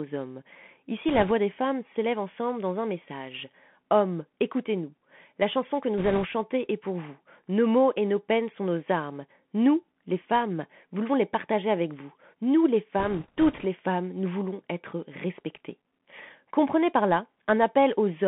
aux hommes. Ici, la voix des femmes s'élève ensemble dans un message. Hommes, écoutez-nous. La chanson que nous allons chanter est pour vous. Nos mots et nos peines sont nos armes. Nous, les femmes, voulons les partager avec vous. Nous, les femmes, toutes les femmes, nous voulons être respectées. Comprenez par là un appel aux